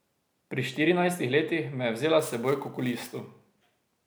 Pri štirinajstih letih me je vzela s seboj k okulistu.